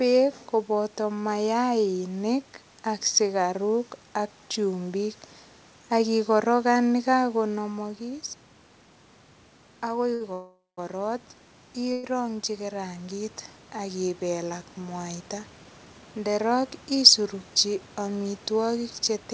beek koboto mayainik aksukaruk ak chumbik ak ikorogan, yekakonamagis agoi korot irongchi kirangit ak ibel ak mwaita. Ndorok isurukchi amitwogik